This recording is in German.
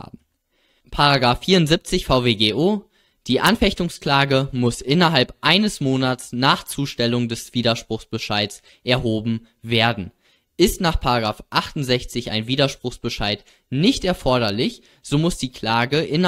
haben. Paragraph 74 VWGO die Anfechtungsklage muss innerhalb eines Monats nach Zustellung des Widerspruchsbescheids erhoben werden. Ist nach 68 ein Widerspruchsbescheid nicht erforderlich, so muss die Klage